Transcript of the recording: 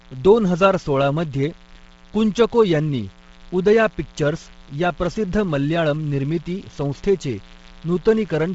दोन हजार सोळा मध्ये कुंचको यांनी उदया पिक्चर्स या प्रसिद्ध मल्याळम निर्मिती संस्थेचे नूतनीकरण